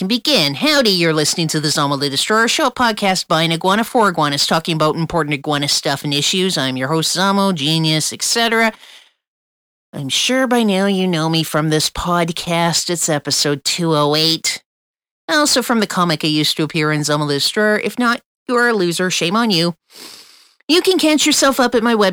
begin. Howdy, you're listening to the Zamo the Destroyer show, podcast by an iguana for iguanas, talking about important iguana stuff and issues. I'm your host, Zamo, genius, etc. I'm sure by now you know me from this podcast. It's episode 208. Also from the comic I used to appear in Zamo the Destroyer. If not, you are a loser. Shame on you. You can catch yourself up at my